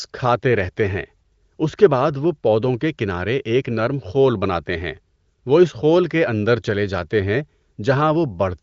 کھاتے رہتے ہیں، اس کے بعد وہ پودوں کے کنارے ایک نرم خول بناتے ہیں، وہ اس خول کے اندر چلے جاتے ہیں جہاں وہ بڑھتے